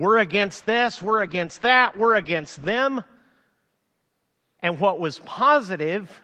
We're against this, we're against that, we're against them. And what was positive,